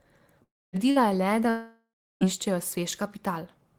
Potrdila je le, da iščejo svež kapital.